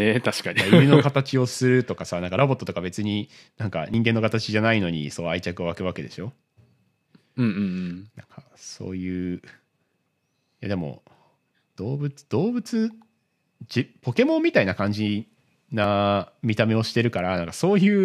ね確かに夢の形をするとかさなんかラボットとか別になんか人間の形じゃないのにそう愛着を湧くわけでしょうんうんうんなんかそういういやでも動物動物ポケモンみたいな感じな見た目をしてるからなんかそうい